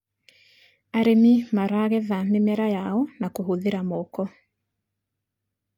arĩmi maragetha mĩmera yao na kuhuthira moko